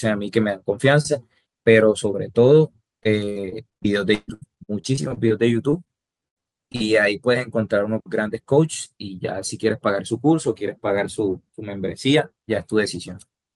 a mí que me dan confianza, pero sobre todo eh, videos de YouTube, muchísimos videos de YouTube y ahí puedes encontrar unos grandes coaches y ya si quieres pagar su curso, quieres pagar su, su membresía, ya es tu decisión.